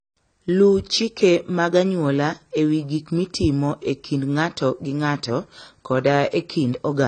Luw chike mag anyuola e wi gik mitimo e kind ng'ato gi ng'ato koda e kind